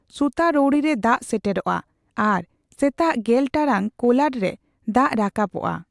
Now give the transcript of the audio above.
ᱥᱩᱛᱟᱨᱳᱣᱲᱤ ᱨᱮ ᱫᱟᱜ ᱥᱮᱴᱮᱨᱚᱜᱼᱟ ᱟᱨ ᱥᱮᱛᱟᱜ ᱜᱮᱞ ᱴᱟᱲᱟᱝ ᱠᱳᱞᱟᱰ ᱨᱮ ᱫᱟᱜ ᱨᱟᱠᱟᱯᱚᱜᱼᱟ ᱾